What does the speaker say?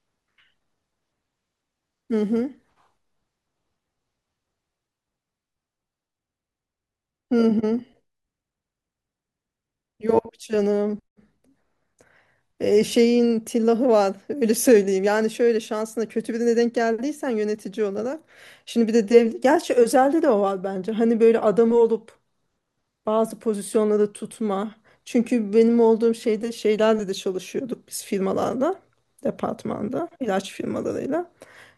hı hı hı hı. Yok canım. Ee, şeyin tillahı var öyle söyleyeyim. Yani şöyle şansına kötü birine denk geldiysen yönetici olarak. Şimdi bir de dev, gerçi özelde de o var bence. Hani böyle adamı olup bazı pozisyonları tutma. Çünkü benim olduğum şeyde şeylerle de çalışıyorduk biz firmalarda, departmanda, ilaç firmalarıyla.